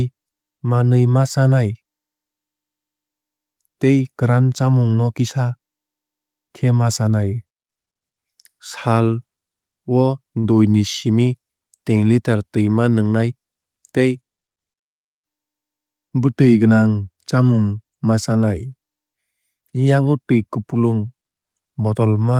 manwui ma chnai tei kwran chamung no kisa khe ma chanai. Sal o dui ni simi teen litre twui ma nwngnai tei bwtwui gwnang chamung ma chanai. Yago twui kupulwng bottle ma